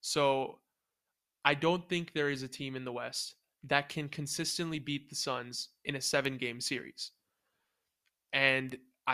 So I don't think there is a team in the West that can consistently beat the Suns in a seven game series. And I